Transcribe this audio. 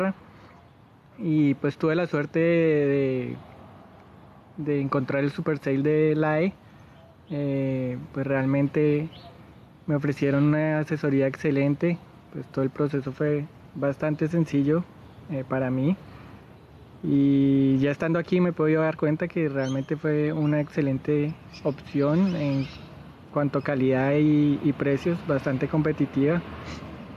Y pues tuve la suerte de, encontrar el super sale de LAE. Eh, pues realmente me ofrecieron una asesoría excelente, pues todo el proceso fue bastante sencillo eh, para mí. Y ya estando aquí me puedo dar cuenta que realmente fue una excelente opción en cuanto a calidad y, precios, bastante competitiva.